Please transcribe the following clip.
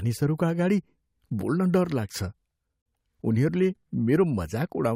मानिसहरूका अगाडि बोल्न डर लाग्छ। उनीहरूले मेरो मजाक उडाउन